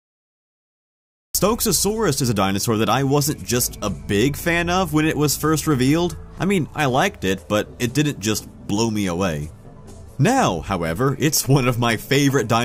beneficial. Stokesosaurus is a dinosaur that I wasn't just a big fan of when it was first revealed. I mean, I liked it, but it didn't just blow me away. Now, however, it's one of my favorite